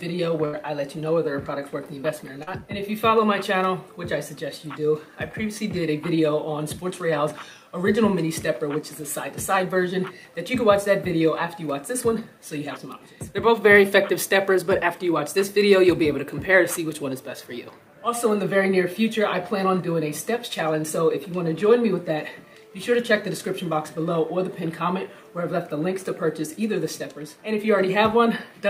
video where I let you know whether a product's worth the investment or not. And if you follow my channel, which I suggest you do, I previously did a video on Sports Royals' original mini stepper, which is a side-to-side -side version, that you can watch that video after you watch this one, so you have some options. They're both very effective steppers, but after you watch this video, you'll be able to compare to see which one is best for you. Also, in the very near future, I plan on doing a steps challenge, so if you want to join me with that, be sure to check the description box below or the pinned comment where I've left the links to purchase either the steppers. And if you already have one,